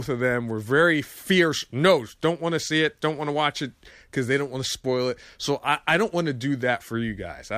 of them were very fierce. No, don't want to see it, don't want to watch it because they don't want to spoil it. So I, I don't want to do that for you guys. I